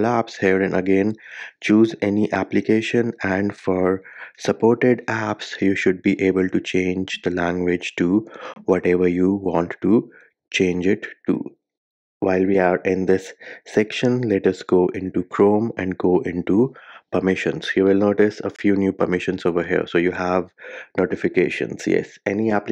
apps here and again choose any application and for supported apps you should be able to change the language to whatever you want to change it to. While we are in this section let us go into Chrome and go into permissions you will notice a few new permissions over here so you have notifications yes any